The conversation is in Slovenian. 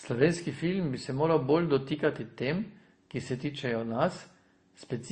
Slovenski film bi se moral bolj dotikati tem, ki se tičejo nas,